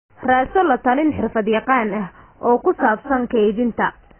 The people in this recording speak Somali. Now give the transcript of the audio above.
Raadso la-talin xirfad-yaqaan ah oo ku saabsan kaydinta.